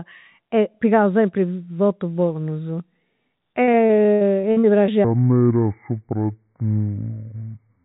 e pigà sempri votus bonus. E mi praxiat meda sopra